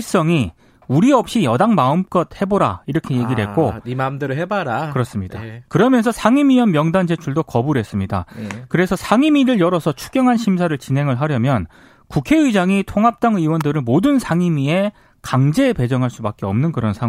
일성이 우리 없이 여당 마음껏 해보라 이렇게 얘기를 아, 했고 네 마음대로 해봐라 그렇습니다. 네. 그러면서 상임위원 명단 제출도 거부를 했습니다. 네. 그래서 상임위를 열어서 추경안 심사를 진행을 하려면 국회의장이 통합당 의원들을 모든 상임위에 강제 배정할 수밖에 없는 그런